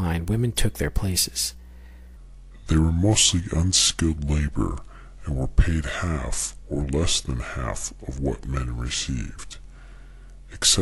women took their places. They were mostly unskilled labor and were paid half or less than half of what men received.